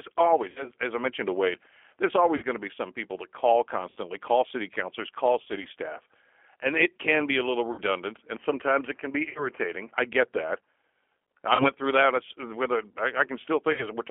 always, as, as I mentioned to Wade, there's always going to be some people that call constantly, call city councilors, call city staff. And it can be a little redundant, and sometimes it can be irritating. I get that. I went through that with can still think we're